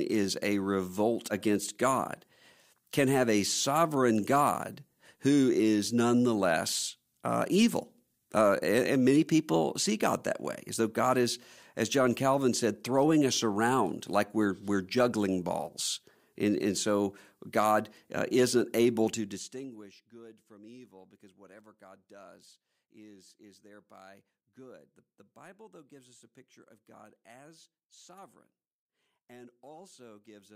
is a revolt against God, can have a sovereign God who is nonetheless uh, evil. Uh, and, and, many people see God that way, as though God is, as John Calvin said, throwing us around like we're, we're juggling balls. And, and so God uh, isn't able to distinguish good from evil because whatever God does is, is thereby good. The, the Bible, though, gives us a picture of God as sovereign and also gives